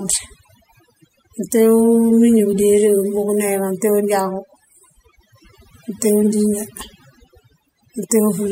mante umiñi bëdiriŋ wíbúkuna wí mante unjaku, mante undíingá, mante ufule.